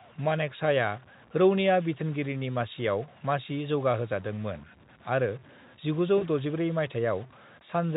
मानेकशॉआ रौनिया बिथोनगिरिनि मासियाव मासि जौगाहोजादों मोन आरो 1964 मायथाइयाव